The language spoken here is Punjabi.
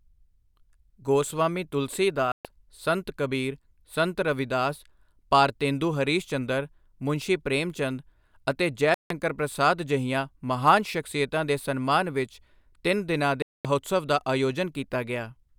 ਗੋਸਵਾਮੀ ਤੁਲਸੀ ਦਾਸ, ਸੰਤ ਕਬੀਰ, ਸੰਤ ਰਵੀਦਾਸ, ਭਾਰਤੇਂਦੂ ਹਰੀਸ਼ ਚੰਦਰ, ਮੁਨਸ਼ੀ ਪ੍ਰੇਮ ਚੰਦ ਅਤੇ ਜੈ ਸ਼ੰਕਰ ਪ੍ਰਸਾਦ ਜਿਹੀਆਂ ਮਹਾਨ ਸ਼ਖਸੀਅਤਾਂ ਦੇ ਸਨਮਾਨ ਵਿੱਚ ਤਿੰਨ ਦਿਨਾਂ ਦੇ ਮਹੋਤਸਵ ਦਾ ਆਯੋਜਨ ਕੀਤਾ ਗਿਆ।